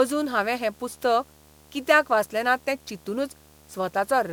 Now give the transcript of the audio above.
अजून हांवें हें पुस्तक कित्याक वाचलें ना तें चिंतूनुच स्वताचो